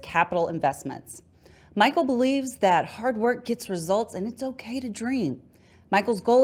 Capital Investments. Michael believes that hard work gets results and it's okay to dream. Michael's goal